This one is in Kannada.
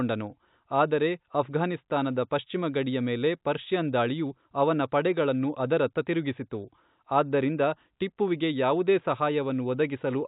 ಒಪ್ಪಿಕೊಂಡನು, ಆದರೆ ಆಫ್ಘಾನಿಸ್ತಾನದ ಪಶ್ಚಿಮ ಗಡಿಯ ಮೇಲೆ ಪರ್ಷಿಯನ್ ದಾಳಿಯು ಅವನ ಪಡೆಗಳನ್ನು ಅದರತ್ತ ತಿರುಗಿಸಿತು, ಆದ್ದರಿಂದ ಟಿಪ್ಪುವಿಗೆ ಯಾವುದೇ ಸಹಾಯವನ್ನು ಒದಗಿಸಲು